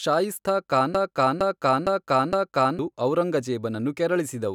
Shaista Khan ಔರಂಗಜೇಬನನ್ನು ಕೆರಳಿಸಿದವು.